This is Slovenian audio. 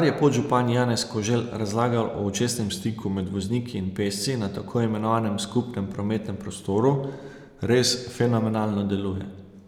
je podžupan Janez Koželj razlagal o očesnem stiku med vozniki in pešci na tako imenovanem skupnem prometnem prostoru, res fenomenalno deluje.